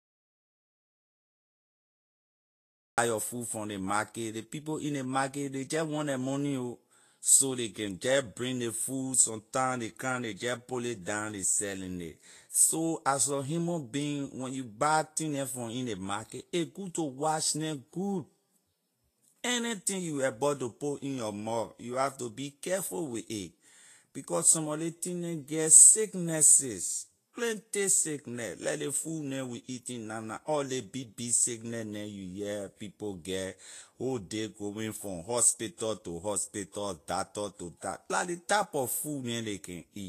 your food from ley market ley people in ley market ley jeh want their money ho so ley can jeh bring ley food sometime ley come ley jeh put it down ley selling it so as a human being when you buy thing neh from in ley market a good to wash neh good anything you about to put in your mouth your have to be careful with a because some mor ley thing neh get sicknesses plenty sickness leh ley food neh we eating na na all ley big big sickness neh you hear people get whole day going from hospital to hospital dator to dator la ley type of food neh ley can eat